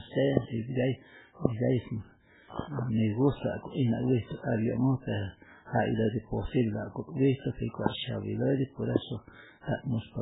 se itiay itiay ä ä ät mi gusto ja'kut'ijna wijtu avionh'oj, pero ja'itäti posible ja'ku't wijtu, jiko'ajtzye ja witäti, por eso nta't muspa